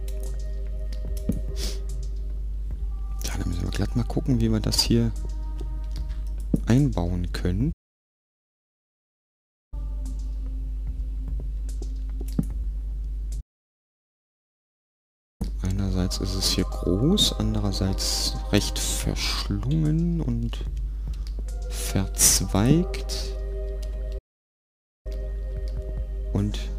glatt mal gucken, wie wir das hier einbauen können. Einerseits ist es hier groß, andererseits recht verschlungen und verzweigt und